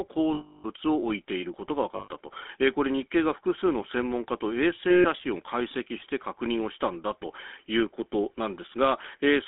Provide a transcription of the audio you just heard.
構物を置いていることが分かたと。えこれ日経が複数の専門家と衛星写真を解析して確認をしたんだということなんですが、えそ